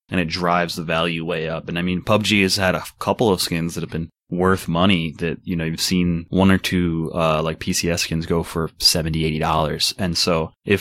and it drives the value way up. And I mean, PUBG has had a couple of skins that have been worth money that you know you've seen one or two uh, like pcs skins go for 70 80 dollars and so if